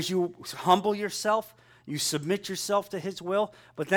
as you humble yourself, you submit yourself to His will. But then